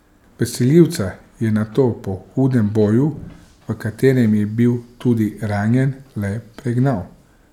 Vsiljivca je nato po hudem boju, v katerem je bil tudi ranjen, le pregnal.